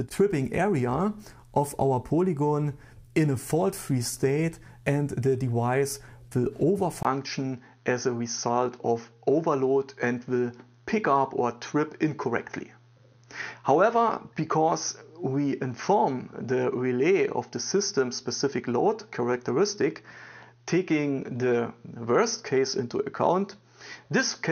tripping area of our polygon in a fault-free state and the device will overfunction as a result of overload and will pick up or trip incorrectly. However, because we inform the relay of the system specific load characteristic, taking the worst case into account, this can